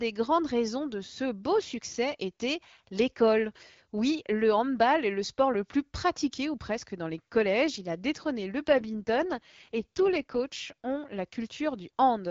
des grandes raisons de ce beau succès était l'école Oui, le handball est le sport le plus pratiqué ou presque dans les collèges. Il a détrôné le badminton et tous les coachs ont la culture du hand.